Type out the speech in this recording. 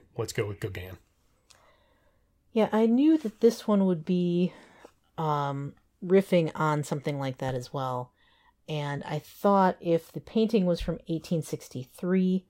let's go with Gauguin. Yeah, I knew that this one would be um, riffing on something like that as well. And I thought if the painting was from 1863,